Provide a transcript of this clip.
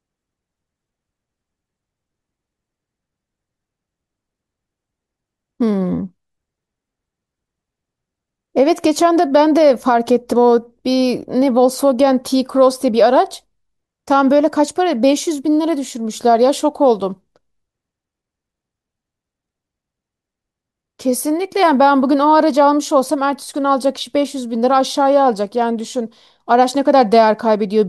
Hmm. Evet geçen de ben de fark ettim o bir ne Volkswagen T-Cross diye bir araç. Tam böyle kaç para? 500 bin lira düşürmüşler ya şok oldum. Kesinlikle yani ben bugün o aracı almış olsam ertesi gün alacak kişi 500 bin lira aşağıya alacak. Yani düşün araç ne kadar değer kaybediyor